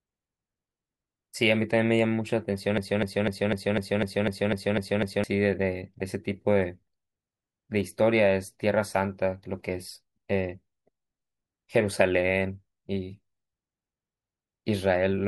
Sí, a mí también me llama mucho la atención así de, de, de ese tipo de, de historia es Tierra Santa, lo que es eh, Jerusalén y Israel,